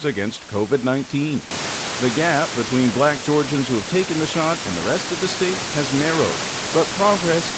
against COVID 19. The gap between black Georgians who have taken the shot and the rest of the state has narrowed, but progress